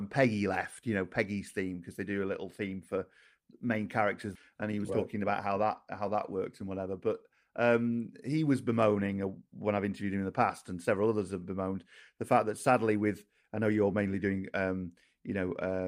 Peggy left. You know, Peggy's theme because they do a little theme for main characters and he was right. talking about how that how that worked and whatever but um, he was bemoaning uh, when I've interviewed him in the past, and several others have bemoaned the fact that sadly, with I know you're mainly doing um, you know